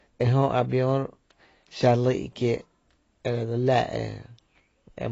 ejö avión xa lyy’ kiéé’ e la dse lilaa e